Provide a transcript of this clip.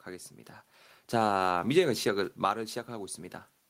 하겠습니다. 자, 미정이가 시작을, 말을 시작하고 있습니다.